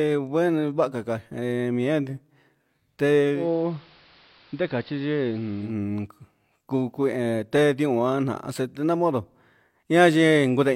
vaha ca caa tee ndioo nde cachi yee cuu cuehe tediuu nahan a acete naa modo ian yee